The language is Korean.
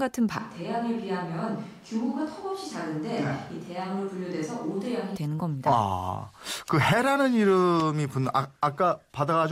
같은 바, 대양에 비하면 규모가 턱없이 작은데 네. 이 대양으로 분류돼서 5대양이 되는 겁니다. 아, 그 해라는 이름이 붙는 아, 아까 바다가 좀